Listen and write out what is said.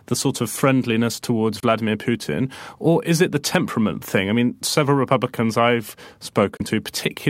the sort of friendliness towards Vladimir Putin, or is it the temperament thing? I mean, several Republicans I've spoken to, particularly